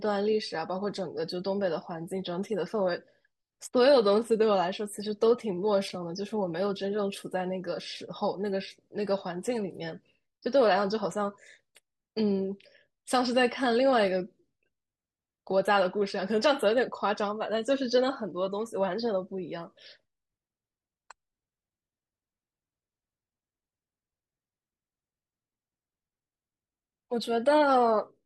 段历史啊，包括整个就东北的环境、整体的氛围，所有东西对我来说其实都挺陌生的，就是我没有真正处在那个时候、那个时那个环境里面，就对我来讲就好像，嗯，像是在看另外一个国家的故事啊，可能这样子有点夸张吧，但就是真的很多东西完全都不一样。我觉得